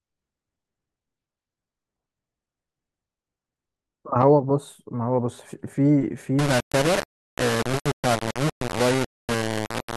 ما هو بص ما هو بص في في في مركبة آه، نزلت على المريخ من قريب آه، من